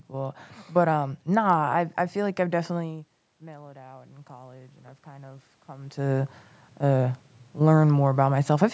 people. But um, nah, I I feel like I've definitely mellowed out in college, and I've kind of come to uh, learn more about myself. I